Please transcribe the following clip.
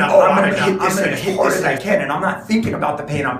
oh, I'm going to I'm going to hit this thing as hard as I can and I'm not thinking about the pain. I'm